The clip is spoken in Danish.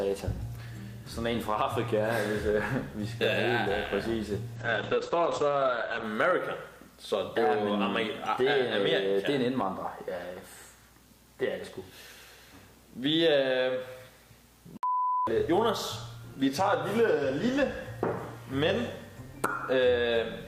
satan. Sådan en fra Afrika, hvis uh, vi skal ja, helt det øh, præcise. Ja, der står så American. Så du ja, men, det, er, Amerika. det er en indvandrer. Ja, det er det sgu. Vi øh, Jonas, vi tager et lille, lille, men øh,